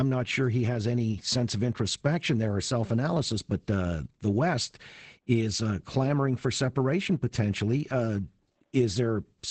I'm not sure he has any sense of introspection there or self analysis, but uh, the West is uh, clamoring for separation potentially uh, is there